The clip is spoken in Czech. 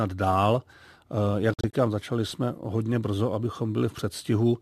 dál Eh, jak říkám, začali jsme hodně brzo, abychom byli v předstihu,